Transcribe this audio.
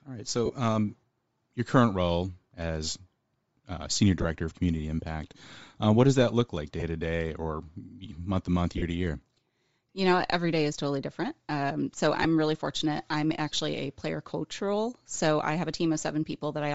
right. So, um, your current role as uh, senior director of community impact, uh, what does that look like day to day, or month to month, year to year? You know, every day is totally different. Um, so I'm really fortunate. I'm actually a player coach role. So I have a team of seven people that I